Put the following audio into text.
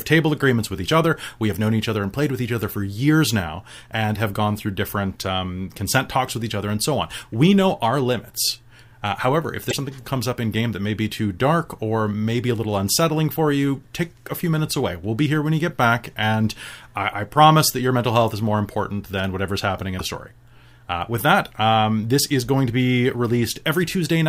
table agreements with each other. We have known each other and played with each other for years now, and have gone through different um, consent talks with each other and so on. We know our limits. Uh, however, if there's something that comes up in game that may be too dark or maybe a little unsettling for you, take a few minutes away. We'll be here when you get back, and I, I promise that your mental health is more important than whatever's happening in the story uh, with that, um, this is going to be released every Tuesday